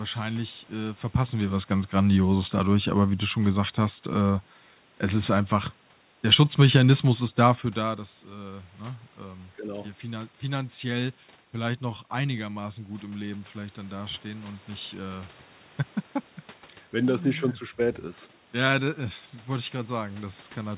wahrscheinlich äh, verpassen wir was ganz Grandioses dadurch. Aber wie du schon gesagt hast, äh, es ist einfach, der Schutzmechanismus ist dafür da, dass äh, ne, ähm, Genau. wir finan finanziell vielleicht noch einigermaßen gut im Leben vielleicht dann dastehen und nicht äh, wenn das nicht schon zu spät ist. Ja, das, äh, wollte ich gerade sagen. Das kann